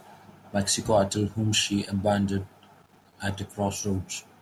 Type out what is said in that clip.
Mixcoatl, whom she abandoned at a crossroads.